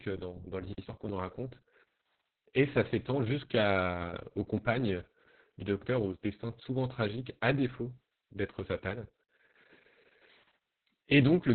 euh, dans, dans les histoires qu'on nous raconte. Et ça s'étend jusqu'aux compagnes du docteur au destin souvent tragique, à défaut d'être fatal. Et donc le